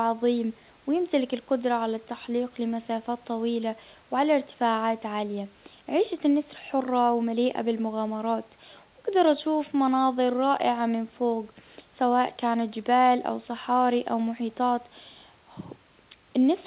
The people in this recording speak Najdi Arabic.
وعظيم ويمتلك القدرة على التحليق لمسافات طويلة وعلى ارتفاعات عالية عيشة النسر حرة ومليئة بالمغامرات بجدر اشوف مناظر رائعة من فوج سواء كانت جبال او صحاري او محيطات النسر